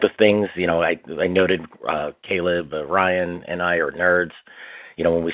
of things, you know, I, I noted uh, Caleb, uh, Ryan, and I are nerds, you know, when we